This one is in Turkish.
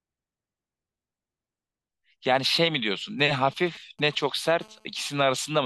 Yani şey mi diyorsun? Ne hafif ne çok sert ikisinin arasında